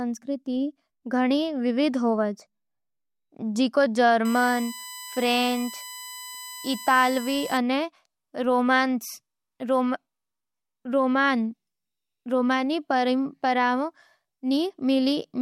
संस्कृति घणी विविध होवे, जिको जर्मन, फ्रेंच, इतालवी अने रोमांश परंपरावां रो मेल